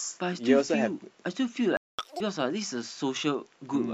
but I still feel I still feel like because ah this is a social good [what]